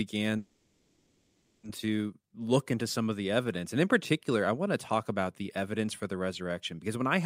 began to look into some of the evidence. And in particular, I want to talk about the evidence for the resurrection because when I